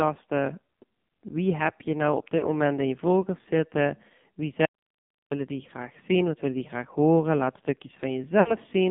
aftasten. Wie heb je nou op dit moment in je volgers zitten? Wie zijn willen die graag zien? Wat willen die graag horen? Laat stukjes van jezelf zien.